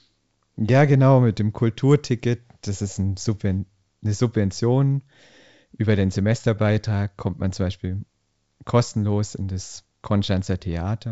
Ja, genau, mit dem Kulturticket. Das ist ein Subven eine Subvention. Über den Semesterbeitrag kommt man zum Beispiel kostenlos in das Konstanzer Theater.